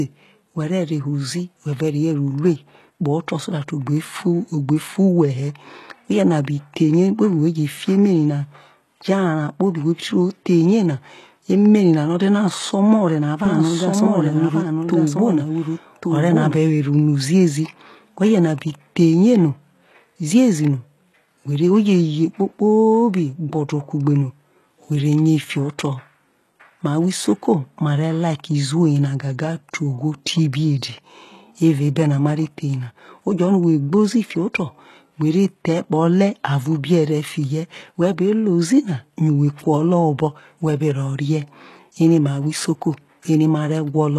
whe̠ re̠ reho̠ oa whe̠ re̠, whe̠ re̠ rehie w wel kpoto̠ so that o gbe fu hwe̠ he̠, whe̠ je̠ nab thei ne kpobi no where je fi emeri na fihie̠ jo̠ arao okobi no̠ whe bi ro theirie emer nai no̠ o̠ dina sore na avo̠ araono o̠ dina somore, o̠ye whe̠ bi w thei ogwo na, o̠ re̠ nabe were no ziezi whe̠ je̠ habe thei ne no ziezi no, whe re, o je ye kpokpobi no gbodo kugbe no, whe̠ re yei fiho oto̠, ma amoo isoko ma re̠ like izuwar yeria gaga, te ogwo te ibiedi, euao ebe̠ no̠ ma re thei na oje̠ ro̠no̠ whe gbe ozi fiho̠ oto̠ whe re thei epuo o̠le̠ avo̠ ibie̠re̠ fiho̠ ei whe̠ be lo̠ ozi na yo̠ whe̠ kri o̠le̠ ho̠ obo̠ no̠ whe̠ be ro̠ rele, ere mai ahwo isoko ma re gwolo̠